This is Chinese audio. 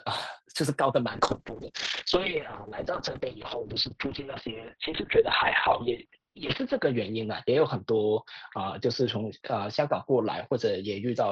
啊、就是高的蛮恐怖的，所以啊、呃来到这边以后，就是租金那些，其实觉得还好，也也是这个原因呢、啊也有很多啊、呃就是从呃香港过来，或者也遇到